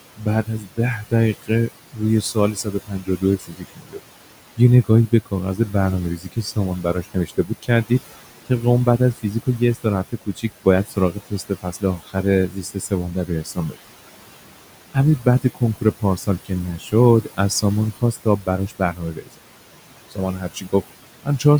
بعد از ده دقیقه روی سوال 152 فیزیک مونده بود یه نگاهی به کاغذ برنامه ریزی که سامان براش نوشته بود کردید طبق اون بعد از فیزیک و یه استراحت کوچیک باید سراغ تست فصل آخر زیست سوم دبیرستان بره امیر بعد کنکور پارسال که نشد از سامان خواست تا براش برنامه بریزه سامان هرچی گفت من چهار